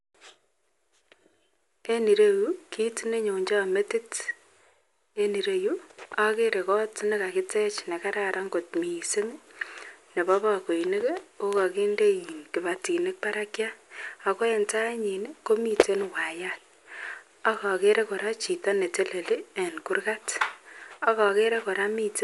En ireu ko kit nenyonjam metit ko kot nekakitech nekararan mising nebo bakoinik okakindw kibatinik Barak ako en tai yin komiten waiyat agere kora Chito neteleli en kurgat agere koraa Kole miten